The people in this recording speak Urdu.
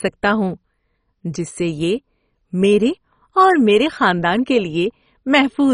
سکتا ہوں، جس سے یہ میرے اور میرے خاندان کے لیے محفوظ